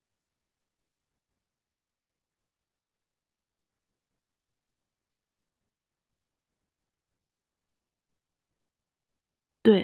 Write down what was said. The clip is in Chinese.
对，